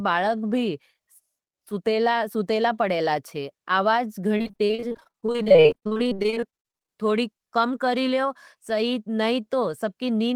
बालक भी सुतेला-सुतेला पड़ेला छे। आवाज घनी तेज़ हुई रहे, थोड़ी देर, थोड़ी कम करी लेओ, नई तो सबकी नींद